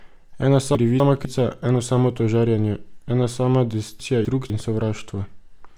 Ena sama krivica, eno samo tožarjenje, ena sama destrukcija in sovraštvo.